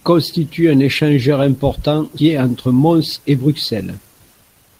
constitue un échangeur important routier entre Mons et Bruxelles.